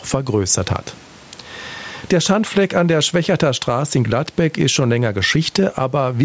vergrößert hat. Der Schandfleck an der Schwächerter Straße in Gladbeck ist schon länger Geschichte, aber